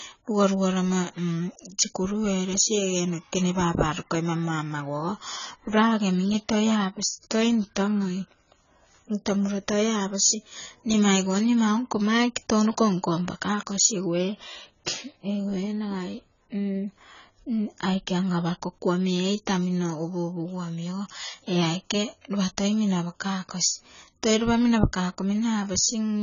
Rugo rugo lomo sikurue erosi ege nokekemi paparokoimamo amaguogo ura ege mim-ee toi aposi toi ntomui, ntomuro toi aposi mne maigo mne mau nkomma aike touno konkopakagosi egu ee nagai aike an-apakoku, omi ee itamino upu upugu omi ogo ee aike lopa toi mina. Pakakosi, toi lopa minapakekomino aposi